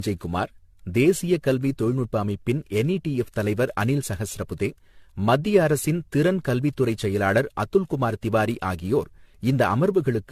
சஞ்சய் குமார், தேசிய கல்வித் தொழில்நுட்ப அமைப்பின் என்இடிஎஃப் தலைவர் அனில் சஹஸ்ரபுதே, மத்திய அரசின் திறன் கல்வித்துறைச் செயலாளர் அதுல்குமார் திவாரி ஆகியோர் இந்த அமர்வுகளுக்கு